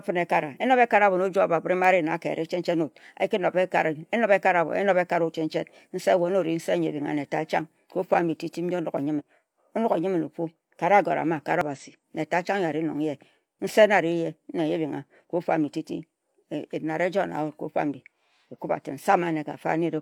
ekare annw ndip nju amere chen chen. Enob ekare anne ngun chen chen ma abhinghe mbing eya. Enob ekare wat, nna enob ekare wat, nna enob ekare ngun. Nse. wue na ori nse yor ebhinghe. nse yor tat chang. Na agore ma okakha ka ofu ambi titi onok oyim he na ofo. Kak agore ama okariye. Nse na ari ye yo obhingha. se nse dehe enare eja ejue na wut ka ofo mbi